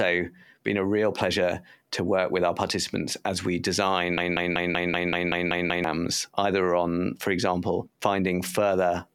been a real pleasure to work with our participants as we design programs, either on, for example, finding further